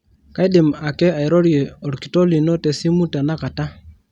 kaidim ake airorie olkitok lino te simu tenakata